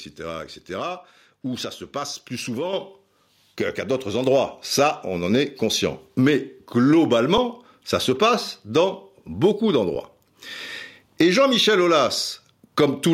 etc., etc., où ça se passe plus souvent qu'à d'autres endroits. Ça, on en est conscient. Mais globalement, ça se passe dans beaucoup d'endroits. Et Jean-Michel Aulas, comme tous